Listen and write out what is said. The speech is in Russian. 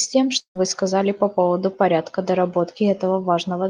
с тем, что Вы сказали по поводу порядка доработки этого важного